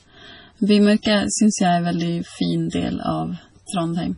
Bymarka syns jeg er veldig fin del av Trondheim.